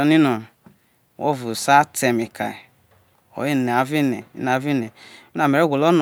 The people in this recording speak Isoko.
ode owo o̱va ta te̱ eme̱ kae ene̱ avo ene̱ gbe ene̱ keme na me re gwolo lo